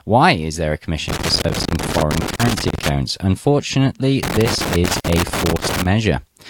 Why is there a commission for servicing foreign currency accounts? Unfortunately, this is a forced measure.